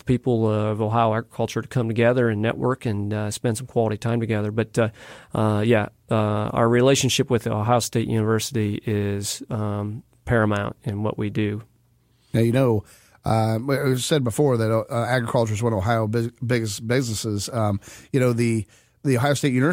the people of Ohio agriculture to come together and network and uh, spend some quality time together. But uh, uh, yeah, our relationship with Ohio State University is um, paramount in what we do. Now, you know, uh, it was said before that agriculture is one of Ohio's biggest businesses. Um, you know, the the Ohio State